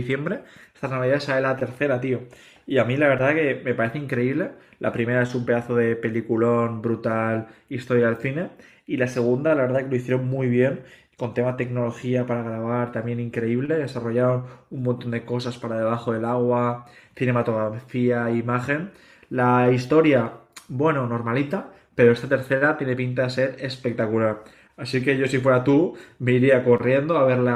diciembre, esta Navidad sale la tercera, tío. Y a mí la verdad que me parece increíble. La primera es un pedazo de peliculón brutal, historia del cine. Y la segunda, la verdad que lo hicieron muy bien, con tema tecnología para grabar también increíble. Desarrollaron un montón de cosas para debajo del agua, cinematografía, imagen. La historia, bueno, normalita, pero esta tercera tiene pinta de ser espectacular. Así que yo si fuera tú, me iría corriendo a ver